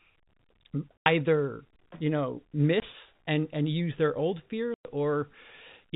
either you know miss and and use their old fears or you